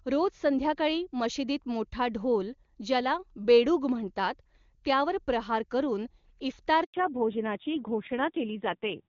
रोज संध्याकाळी मशिदीत मोठा ढोल, ज्याला बेडुग म्हणतात, त्यावर प्रहार करून इफ्तारच्या भोजनाची घोषणा केली जाते.